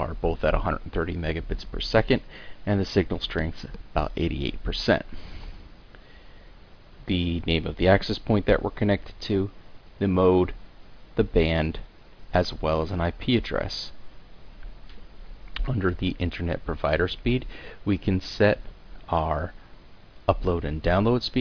are both at 130 megabits per second and the signal strength about 88 percent the name of the access point that we're connected to, the mode, the band, as well as an IP address. Under the internet provider speed, we can set our upload and download